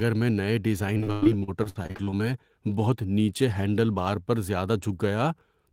میں نئے ڈیزائن والی موٹر سائیکلوں میں بہت نیچے ہینڈل بار پر زیادہ جھک گیا